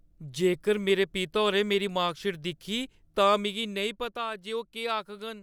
जेकर मेरे पिता होरें मेरी मार्क शीट दिक्खी, तां मिगी नेईं पता जे ओह् केह् आखङन।